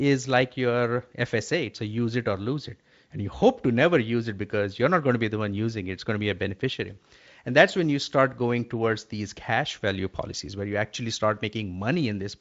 is like your fsa it's a use it or lose it and you hope to never use it because you're not going to be the one using it it's going to be a beneficiary and that's when you start going towards these cash value policies where you actually start making money in these